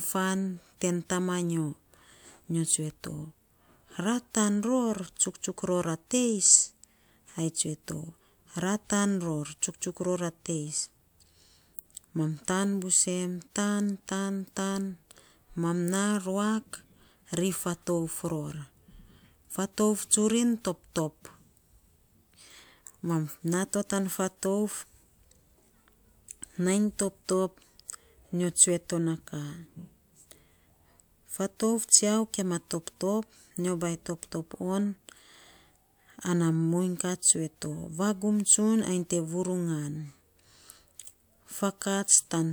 fan ten tama nyo. Nyo tsue to, ra tan ror, tsuktsuk ror a teis, ai tsue to ra taan ror, ra taan ror tsuktsuk ror a teis, mam taan busem taan, taan, taan mam na ruak, ri fatouf ror, fatouf tsurin toptop, mam naa to tan fatouf. nai toptop. Nyo bainy toptop on ana muiny ka tsue to na ka, fatouf tsiau kiama toptop. Nyo bainy toptop on ana muiny ka tsue to na ka vagum tsun, nyi te vurungan, fakats tan